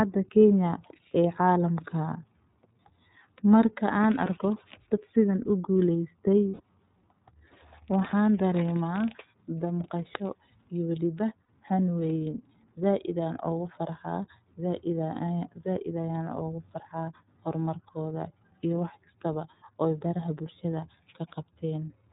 kenya ee calamka, marka an arko dad sidhan ugulestee waxan darema damqasho iyo waliba xaan weyn, zaid ayan ogufarha, hormarkoda iyo wax kastaba aya baraha bulshada kagabteen.